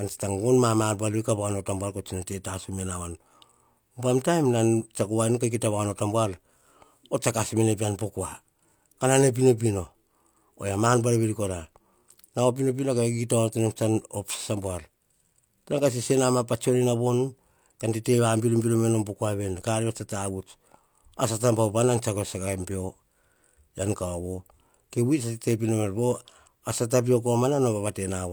ean tsa tank, vonma ma ar buar ka va onoto abuar, ko te tasu mena avoan. Ubam taim nan tsiako woaveni ka kita va onoto abuar, oyia tsa kas mene pian po kua. oiya tsa kas mene pian ka nane pinopino, ma ar buar veri kora. Nao pinopino kan kita op sasa buar, nao ka sese nama pa tsionena voni, kan tete va birobiro enom veni, ka ar via tsa tavuts sata bau pa nan tsiakoem pio, ean ekaovo, sata pio komava no vavate na